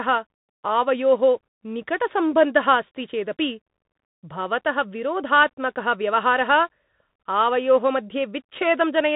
आवयोः निकटसम्बन्धः अस्ति चेदपि भवतः विरोधात्मकः व्यवहारः आवयोः मध्ये विच्छेदं जनयति।